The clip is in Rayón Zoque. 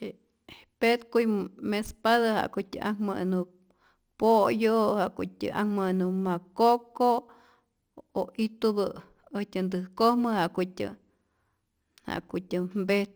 petkuy mespatä ja'kutya anhmä'nu po'yo', ja'kutyä anhmä'nu makoko' o ijtupä äjtyä ntäjkojmä, ja'kutyät ja'kutyät mpejtu